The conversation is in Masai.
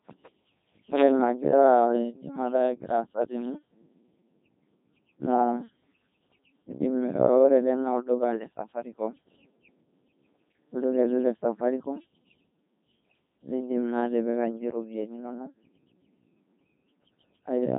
Ore nagira aidim metaa egira aasa tene, naa eidim ore ale naa olduka le safaricom ,olduka ale safaricom niindim naa atipika ninche ropiyani inonok,